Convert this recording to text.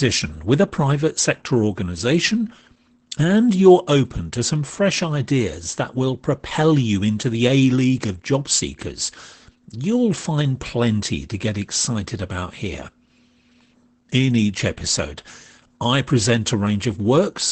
position with a private sector organisation, and you're open to some fresh ideas that will propel you into the A League of job seekers, you'll find plenty to get excited about here. In each episode, I present a range of work